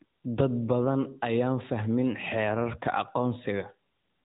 Dad badan ayaan fahmin xeerarka aqoonsiga.